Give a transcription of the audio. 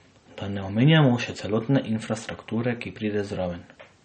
Da ne omenjamo še celotne infrastrukture, ki pride zraven.